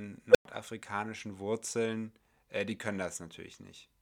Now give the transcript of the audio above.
nordafrikanischen Wurzeln äh, die können das natürlich nicht.